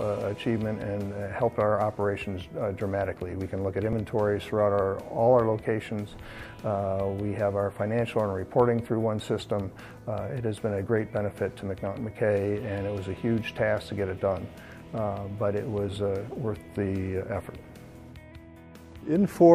uh, achievement and helped our operations uh, dramatically. We can look at inventories throughout our, all our locations. Uh, we have our financial and reporting through one system. Uh, it has been a great benefit to McNaughton McKay, and it was a huge task to get it done, uh, but it was uh, worth the uh, effort. Infor,